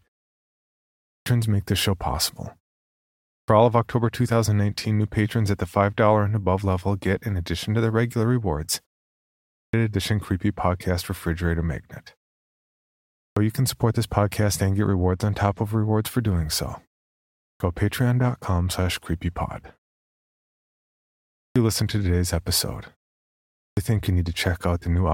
patrons make this show possible. for all of October 2019, new patrons at the $5 and above level get, in addition to their regular rewards, edition Creepy Podcast Refrigerator Magnet. how you can support this podcast and get rewards on top of rewards for doing so, out patreon.com slash creepypod. you listen to today's episode, think you need to check out the new